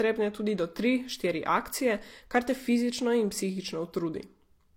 potrebne tudi do tri, štiri akcije, kar te fizično in psihično utrudi.